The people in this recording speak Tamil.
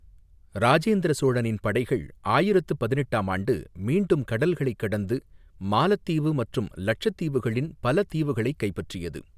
ராஜேந்திர சோழனின் படைகள் ஆயிரத்து பதினெட்டாம் ஆண்டு மீண்டும் கடல்களைக் கடந்து, மாலத்தீவு மற்றும் லட்சத்தீவுகளின் பல தீவுகளைக் கைப்பற்றியது.